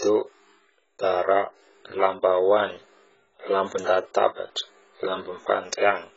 dara, lambahoany, lambandatabatra, lambampadriagna